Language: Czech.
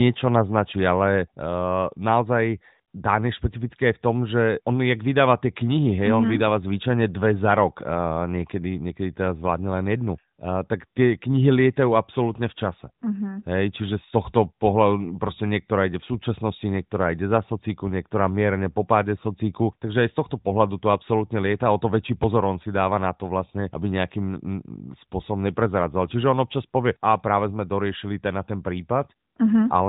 něco naznačí, ale uh, naozaj Dan je špecifický aj v tom, že on jak vydáva tie knihy, hej, mm -hmm. on mhm. vydáva zvyčajne dve za rok, a niekedy, niekedy teda zvládne len jednu, a tak tie knihy lietajú absolútne v čase. Mm -hmm. Hej, čiže z tohto pohľadu prostě niektorá ide v súčasnosti, niektorá ide za socíku, niektorá mierne po páde socíku, takže aj z tohto pohľadu to absolútne lieta, o to väčší pozor on si dáva na to vlastne, aby nejakým spôsobom mm, neprezradzal. Čiže on občas povie, a práve sme doriešili ten na ten prípad, uh-huh. ale